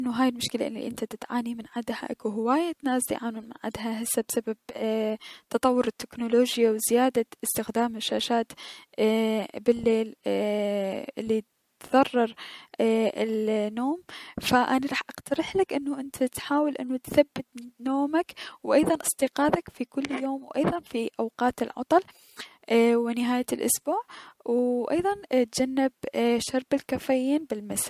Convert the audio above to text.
انو هاي المشكلة الي دتعاني من عدها اكو هواي ناس ديعانون من عدها بسبب ايي- تطور التكنولوجيا و زيادة استخدام الشاشات بالليل ايي- الي تضرر النوم، فاني راح اقترحلك انو انت تحاول انو تثبت نومك و ايضا استيقاضك في كل يوم و ايضا في اوقات العطل اي- و نهاية الأسبوع، اي- و ايضا تجنب ايي- شرب الكافيين بالمساء.